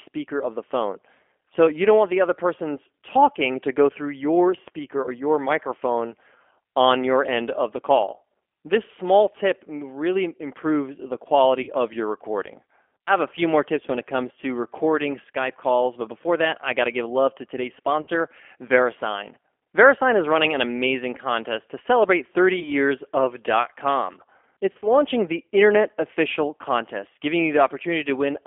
speaker of the phone. So you don't want the other person's talking to go through your speaker or your microphone on your end of the call. This small tip really improves the quality of your recording. I have a few more tips when it comes to recording Skype calls, but before that, I gotta give love to today's sponsor, VeriSign. VeriSign is running an amazing contest to celebrate 30 years of .com. It's launching the Internet Official Contest, giving you the opportunity to win